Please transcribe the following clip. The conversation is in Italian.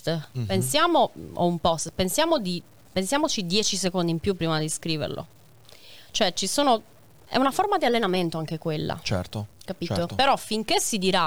mm-hmm. pensiamo, o un post, pensiamo di, pensiamoci 10 secondi in più prima di scriverlo. Cioè ci sono è una forma di allenamento anche quella. Certo. Capito? Certo. Però finché si dirà,